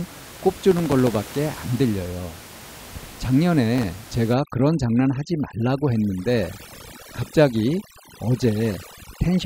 꼽주는 걸로밖에 안 들려요. 작년에 제가 그런 장난 하지 말라고 했는데 갑자기 어제 텐션이